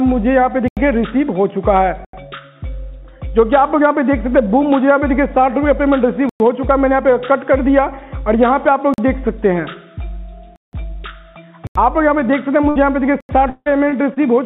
मुझे यहाँ पे देखिए रिसीव हो चुका है जो कि आप लोग यहाँ पे देख सकते हैं बुम मुझे यहाँ पे देखिए साठ रुपये का पेमेंट रिसीव हो चुका है मैंने यहाँ पे कट कर दिया और यहाँ पे आप लोग देख सकते हैं आप लोग यहाँ पे देख सकते हैं मुझे यहाँ पे देखिए साठ पेमेंट रिसीव हो